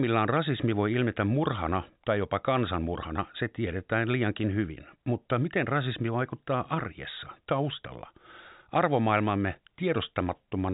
rasismi voi ilmetä murhana tai jopa kansanmurhana, se tiedetään liiankin hyvin. Mutta miten rasismi vaikuttaa arjessa, taustalla, arvomaailmamme tiedostamattomana